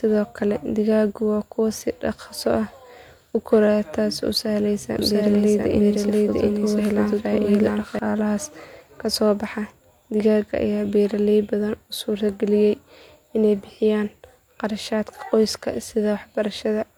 sidoo kale digaagu waa kuwo si dhakhso ah u koraya taasoo u sahlaysa beeralayda inay si fudud uga helaan faa’iido dhaqaalahaas ka soo baxa digaaga ayaa beeraley badan u suura geliyay inay bixiyaan kharashaadka qoyska sida waxbarashada